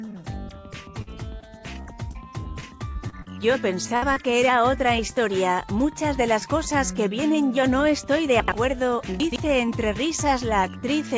Yo pensaba que era otra historia, muchas de las cosas que vienen yo no estoy de acuerdo, dice entre risas la actriz